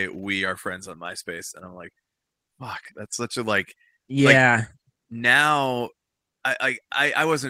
we are friends on MySpace," and I'm like, "Fuck, that's such a like." Yeah. Like, now, I I I wasn't